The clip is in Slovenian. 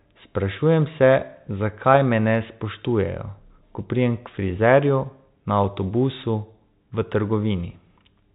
Sprašujem se, zakaj me ne spoštujejo, ko pridem k frizerju, na avtobusu, v trgovini.